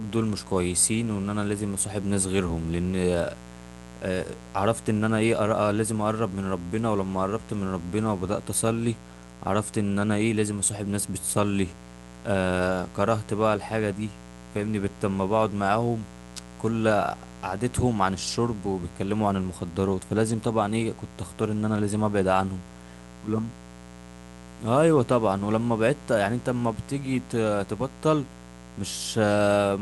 دول مش كويسين وإن أنا لازم أصاحب ناس غيرهم لأن آه، عرفت ان انا ايه أر- آه، لازم اقرب من ربنا ولما قربت من ربنا وبدأت اصلي عرفت ان انا ايه لازم اصاحب ناس بتصلي آه كرهت بقى الحاجة دي فاهمني بت- لما بقعد معاهم كل قعدتهم عن الشرب وبيتكلموا عن المخدرات فلازم طبعا ايه كنت اختار ان انا لازم ابعد عنهم ولما ايوه طبعا ولما بعدت يعني انت لما بتيجي ت- تبطل مش